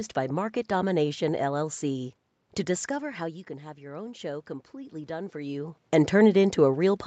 by Market Domination LLC. To discover how you can have your own show completely done for you and turn it into a real